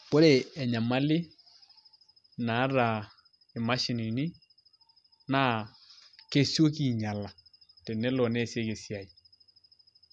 Ore enyamali naata imashinini naa kesioki ainyala tenelo neesieki esiai.